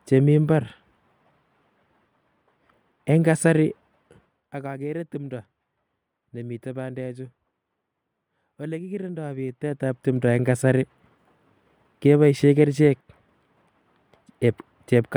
chemi mbar eng kasari akagere timdo ne mito bandechu. Ole kikirindoi bitetab timdo eng kasari keboisie kerchek um